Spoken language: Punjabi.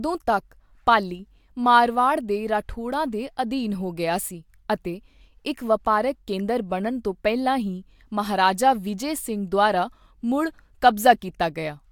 ਉਦੋਂ ਤੱਕ, ਪਾਲੀ ਮਾਰਵਾੜ ਦੇ ਰਾਠੌੜਾਂ ਦੇ ਅਧੀਨ ਹੋ ਗਿਆ ਸੀ, ਅਤੇ ਇੱਕ ਵਪਾਰਕ ਕੇਂਦਰ ਬਣਨ ਤੋਂ ਪਹਿਲਾਂ ਹੀ ਮਹਾਰਾਜਾ ਵਿਜੈ ਸਿੰਘ ਦੁਆਰਾ ਮੁੜ ਕਬਜ਼ਾ ਕੀਤਾ ਗਿਆ।